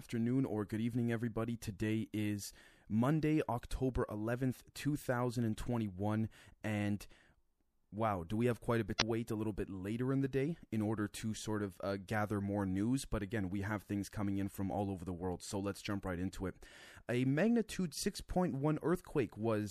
afternoon, or good evening, everybody. Today is Monday, October 11th, 2021, and wow, do we have quite a bit wait a little bit later in the day in order to sort of uh, gather more news, but again, we have things coming in from all over the world, so let's jump right into it. A magnitude 6.1 earthquake was